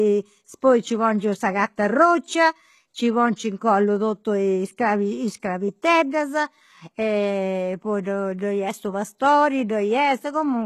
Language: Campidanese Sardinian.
Poi nci pongiu sa carta roccia, nci pongiu nci incollu totu is crabis is crabiteddas e poi ddoi ddoi est su pastori ddoi est, comunque